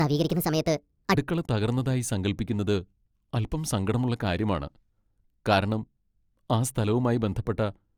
നവീകരിക്കുന്ന സമയത്ത് അടുക്കള തകർന്നതായി സങ്കൽപ്പിക്കുന്നത് അൽപ്പം സങ്കടമുള്ള കാര്യമാണ്, കാരണം ആ സ്ഥലവുമായി ബന്ധപ്പെട്ട